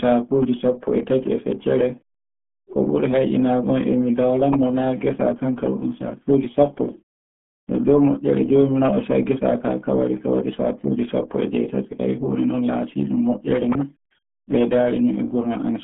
sakuji sappo e tati e feccere. ko buri e eccinagon e mi ndarangol na gesa kan kawaɗi sakuji sappo, e dow moeere jomirawoo sai gesa ka kawari ka waɗi sakuji sappo e jewetati ayi fu na non lati moeere beydare ni e gurnan an